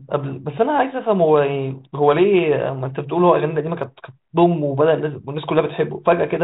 قبل بس انا عايز افهم هو يعني هو ليه ما انت بتقول هو اغاني القديمه كانت كانت بوم وبدا الناس والناس كلها بتحبه فجاه